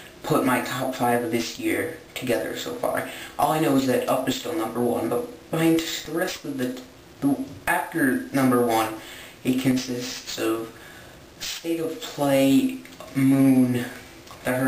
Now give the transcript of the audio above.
put my top five of this year together so far. All I know is that Up is still number one, but the rest of the, the after number one, it consists of state of play, Moon, The Hurt